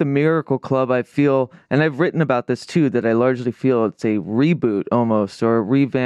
the Miracle Club, I feel, and I've written about this too, that I largely feel it's a reboot almost or a revamp